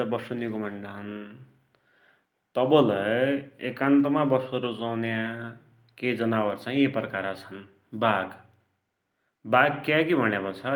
बस्सु निको माण्डान, तवलै एकान्तमा बस्सु रुचुन्या केइ जनावर चाइ ये प्रकारका छन् । बाघ, बाघ क्याकी भुण्यापाछा